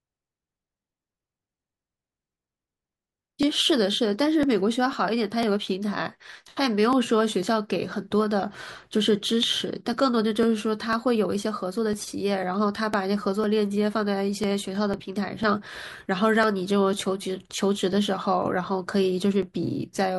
其实是的，是的，但是美国学校好一点，它有个平台，它也没有说学校给很多的，就是支持，但更多的就是说，它会有一些合作的企业，然后他把一些合作链接放在一些学校的平台上，然后让你这种求职求职的时候，然后可以就是比在